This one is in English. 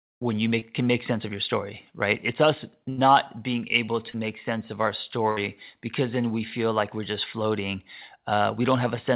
when you make can make sense of your story, right? It's us not being able to make sense of our story because then we feel like we're just floating. Uh, we don't have a sense